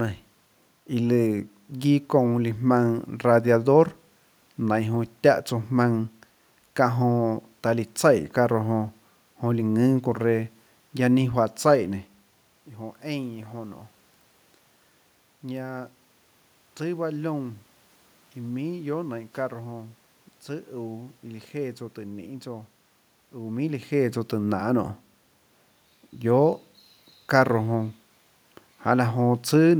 nénå iã lùã guiâ çounã iã lùã jmaønã radiador nainhå jonã tiáhã tsouã jmaønã çáhã jonã taã líã tsaiè carro jonã jonã líã ðùnâ çoønã reã guianâ ninâ juáhã tsaiè nénå iã jonã eínã iãjonã nionê ñanã tsùà bahâ liónã iã minhà guiohà nainhå carro jonã tsùà uå iã lùã jéã tsouã tùhå ninê tsouã uå minhà lùã jéã tsouã tùhå nanê nionê guiohà carro jonã janê laã jonã tsùà